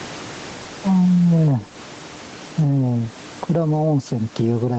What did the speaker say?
うんええ鞍馬温泉っていうぐら